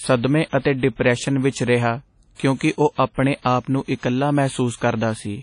ਸਦਮੇ ਅਤੇ ਡਿਪਰੈਸ਼ਨ ਵਿੱਚ ਰਿਹਾ ਕਿਉਂਕਿ ਉਹ ਆਪਣੇ ਆਪ ਨੂੰ ਇਕੱਲਾ ਮਹਿਸੂਸ ਕਰਦਾ ਸੀ।